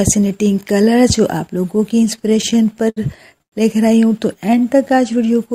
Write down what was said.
fascinating colour जो आप लोगों की इंस्परेशन पर लेकर आई हूँ तो एंड तक आज वीडियो को